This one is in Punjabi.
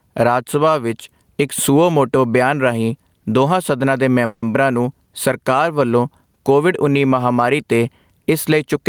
ਰਾਜ ਸਭਾ ਵਿੱਚ ਇੱਕ ਸੁਓ ਮੋਟੋ ਬਿਆਨ ਰਾਹੀਂ ਦੋਹਾਂ ਸਦਨਾਂ ਦੇ ਮੈਂਬਰਾਂ ਨੂੰ ਸਰਕਾਰ ਵੱਲੋਂ ਕੋਵਿਡ ਉੱਨੀ ਮਹਾਮਾਰੀ ਤੇ ਇਸ ਲਈ ਚੁੱਕੇ